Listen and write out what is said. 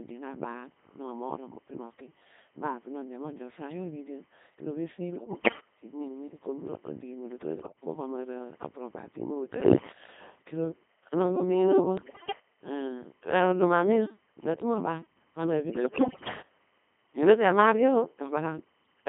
adio nabaal pi nomorom opin oke adio nabaal pin node mode osaayogh aridian kedio isi bha bho eed nenwe nedigh molo to okuoghom a property ma otaany kedio ana ughi umin obho olom ana oh natu mobal pana nabhin atu eena temario obalan